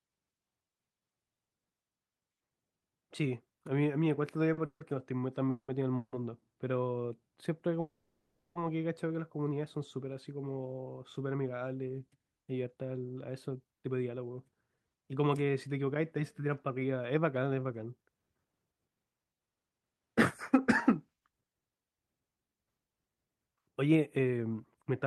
Sí, a mí, a mí me cuesta todavía porque no estoy muy tan metido en el mundo, pero siempre como que he cachado que las comunidades son súper así como súper amigables y abiertas al- a ese tipo de diálogo. Y como que si te equivocáis, te, te tiran para arriba. Es bacán, es bacán. Oye, eh, me está